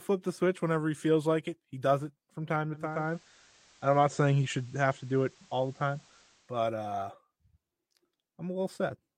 flip the switch whenever he feels like it. He does it from time to time. I'm not saying he should have to do it all the time, but uh I'm a little sad.